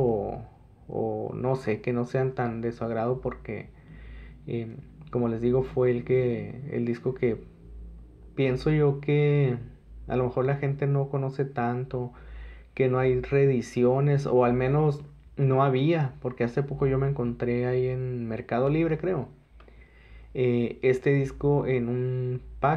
o, o no sé, que no sean tan de su agrado porque, como les digo, fue el, que, el disco que pienso yo que a lo mejor la gente no conoce tanto, que no hay reediciones, o al menos no había, porque hace poco yo me encontré ahí en Mercado Libre, creo. Eh, este disco en un